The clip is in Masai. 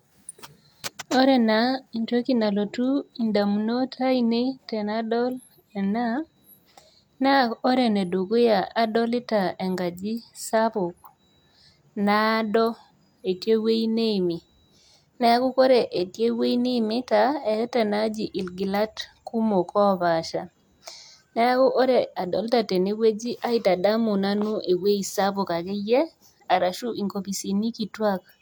Ore na entoki nalotu indamunot ainei tenadol ena naa ore enedukuya naa adolita enkaji sapuk naado etii ewueji neimi naku kore etii ewueji niimita eeta ena aji ilgilat kumok opaasha neku ore adolta tenewueji aitadamu nanu ewuei sapuk akeyie arashu inkopisini kituak